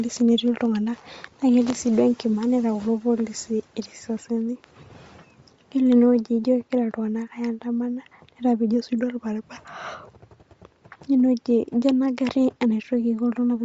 netii sii duo Enkima. Neeta kulo polisi irisasini, yielo ene weuji ejio kegira iltung'anak aendamana, ijio netapejo sii duo orbaribara ejio ena garri enagira Aiko iltung'anak